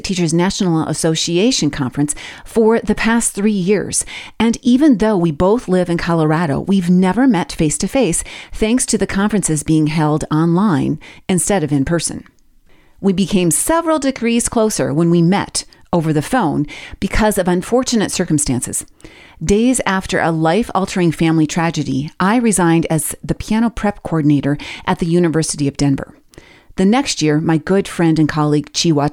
Teachers National Association Conference for the past three years. And even though we both live in Colorado, we've never met face to face thanks to the conferences being held online instead of in person. We became several degrees closer when we met over the phone because of unfortunate circumstances. Days after a life altering family tragedy, I resigned as the piano prep coordinator at the University of Denver. The next year, my good friend and colleague Chee-Hwa